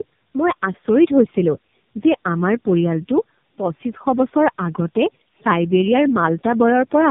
মই আচৰিত হৈছিলো যে আমাৰ পৰিয়ালটো পঁচিছ শ বছৰ আগতে ছাইবেৰিয়াৰ মাল্টা বয়ৰ পৰা